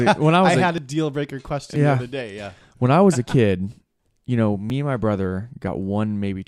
a, when i was i a, had a deal breaker question yeah. the other day yeah when i was a kid you know me and my brother got one maybe